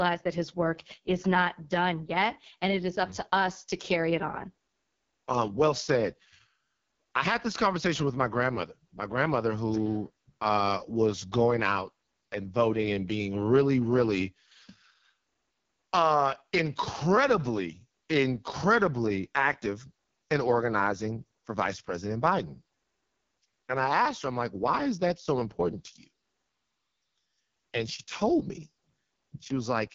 realize that his work is not done yet. And it is up mm-hmm. to us to carry it on. Uh, well said. I had this conversation with my grandmother. My grandmother, who uh, was going out and voting and being really, really uh, incredibly, incredibly active in organizing for Vice President Biden. And I asked her, I'm like, why is that so important to you? And she told me, she was like,